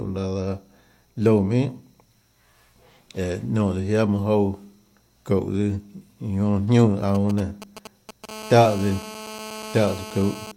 oã laã liónã minhà õå niónã tsøã jiáâ mønã jouã çúhå tsøã iã jonã jiúnã aunå nénå tiáhå tsøã çuhå